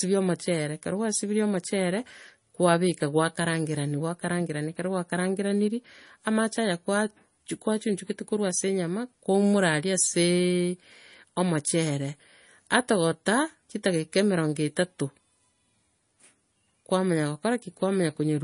omochere. Ekero gwasibirie omochere kwabeka, gwakarangerania gwakarangerania. Ekero gwakarangeranirie, amache aya, kwaa- chu- kwachunchugete koru ase enyama, kwaumora aria aseee omochere. Atogoota, chidakika emerongo etatu. Kwamanya gokora ki? Kwamanya